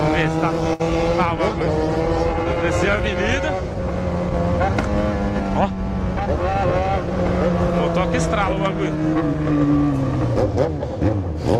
ver se tá, tá louco. Né? Descer a avenida. Ó. Só que estrala o bagulho.